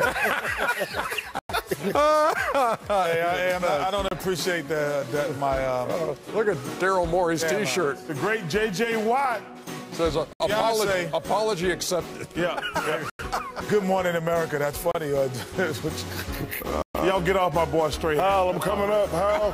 I, and uh, I don't appreciate that. That my. Um, look at Daryl Morey's T-shirt. The great J.J. Watt. Says uh, apology, apology accepted. Yeah. Good morning, America. That's funny. Y'all get off my boy straight. Hal, I'm coming up,